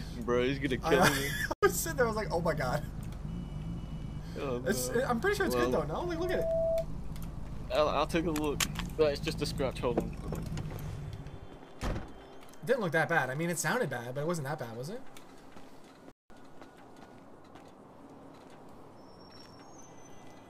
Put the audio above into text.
Bro, he's gonna kill me. I was sitting there. I was like, oh my god. Oh, I'm pretty sure it's well, good though. Now like, look at it. I'll, I'll, take a look. But it's just a scratch. Hold on. didn't look that bad. I mean, it sounded bad, but it wasn't that bad, was it?